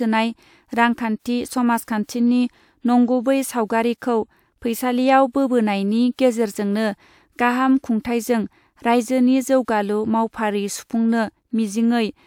रांखान्थि समाजखान्थिनि नंगुबै सावगारिखौ फैसालियाव बोबोनायनि गेजेरेजोंनो गाहाम खुंथायजों राइजोनि जौगालु मावफारि सुफुंनो मिजिङै